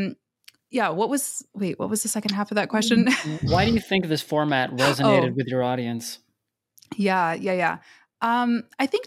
yeah, what was wait, what was the second half of that question? Why do you think this format oh. resonated oh. with your audience? Yeah, yeah, yeah. Um, I think